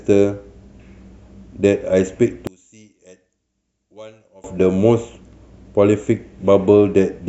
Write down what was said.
investor that I speak to see as one of the most prolific bubble that